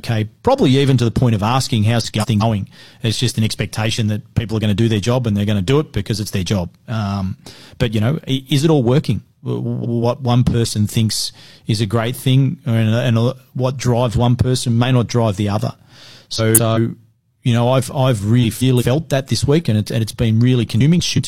okay. Probably even to the point of asking how's things going. It's just an expectation that people are going to do their job and they're going to do it because it's their job. Um, but you know, is it all working? What one person thinks is a great thing, and, and what drives one person may not drive the other. So, you know, I've I've really felt that this week, and and it's been really consuming